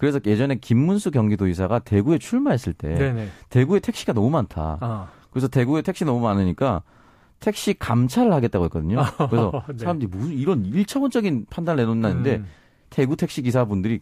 그래서 예전에 김문수 경기도이사가 대구에 출마했을 때 네네. 대구에 택시가 너무 많다. 아. 그래서 대구에 택시 너무 많으니까 택시 감찰을 하겠다고 했거든요. 아, 그래서 네. 사람들이 무슨 이런 1차원적인 판단을 내놓는다는데 음. 대구 택시 기사분들이